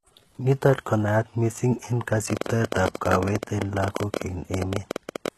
niton ko nenaat missing en kosibtoet ab kowet en Lagok en emet